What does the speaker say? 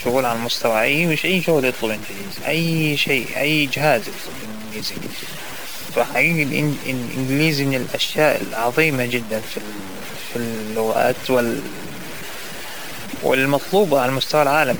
أعتقد